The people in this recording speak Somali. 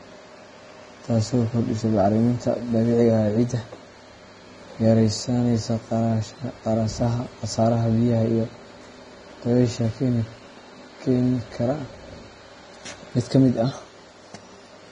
taasoo kordhisa bacrinta dabiiciga ah ee ciidda, yaraysanaaya khasaaraha biyaha iyo dabaysha keeni kara. Mid ka mid ah